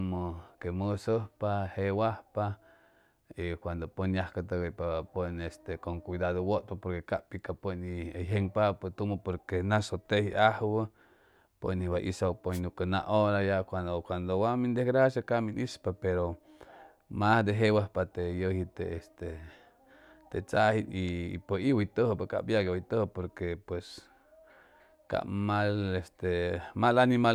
tumo que mosujpa wesajpa l wand poj yajet togujpa pey este con cuidado l pa por que ca’pa ca poj n jepapa tumo porque nas jo teji aluut pognis wad istu pou yuco na ora pes ya wand wa ming desgracia cabo ming ispo por mas de jeswajpa te yeji te tsajing n pues istu l tegujpa cap tajuir way tejoto por que pues cab mal este mal animal